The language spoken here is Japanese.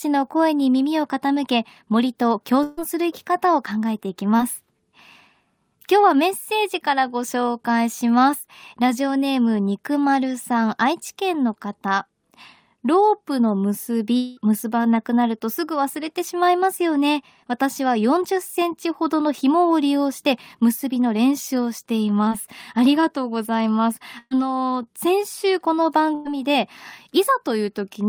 ちの声に耳を傾け森と共存する生き方を考えていきます今日はメッセージからご紹介しますラジオネーム肉丸さん愛知県の方ロープの結び結ばなくなるとすぐ忘れてしまいますよね私は40センチほどの紐を利用して結びの練習をしていますありがとうございますあの先週この番組でいざという時